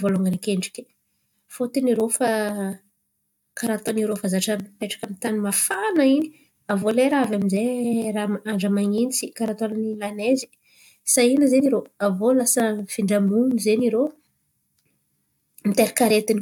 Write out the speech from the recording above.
volongany akendriky. Fotiny rô fa karà ataony rô fa zatra mipetraka amin’ny tany mafana in̈y aviô lera avy aminjay raha ma andra manintsy karà ataony lanaizy sahiran̈a zen̈y rô. Aviô lasa zen̈y rô mitairaka aretin̈y